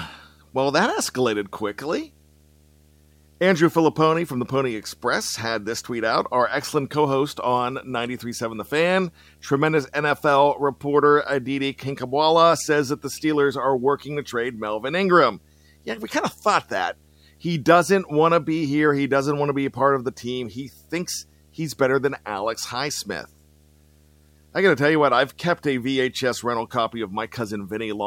Well, that escalated quickly. Andrew Filipponi from the Pony Express had this tweet out. Our excellent co host on 93.7 The Fan, tremendous NFL reporter Aditi Kinkhabwala, says that the Steelers are working to trade Melvin Ingram. Yeah, we kind of thought that. He doesn't want to be here. He doesn't want to be a part of the team. He thinks he's better than Alex Highsmith. I got to tell you what, I've kept a VHS rental copy of My Cousin Vinny